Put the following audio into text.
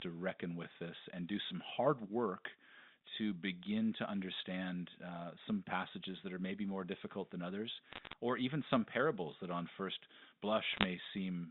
to reckon with this and do some hard work to begin to understand uh, some passages that are maybe more difficult than others or even some parables that on first blush may seem